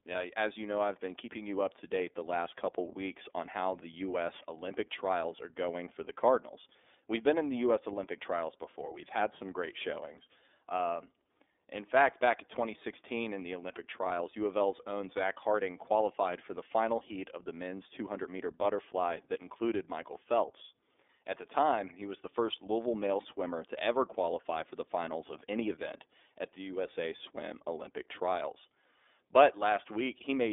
Uh, as you know, I've been keeping you up to date the last couple weeks on how the U.S. Olympic trials are going for the Cardinals. We've been in the U.S. Olympic trials before. We've had some great showings. Uh, in fact, back in 2016 in the Olympic trials, U of L's own Zach Harding qualified for the final heat of the men's 200 meter butterfly that included Michael Phelps. At the time, he was the first Louisville male swimmer to ever qualify for the finals of any event at the USA Swim Olympic Trials. But last week, he made